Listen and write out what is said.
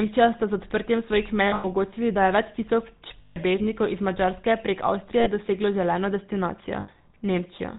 Nemčija sta z odprtjem svojih mej omogočili, da je več tisoč prebežnikov iz Madžarske prek Avstrije doseglo želeno destinacijo, Nemčijo.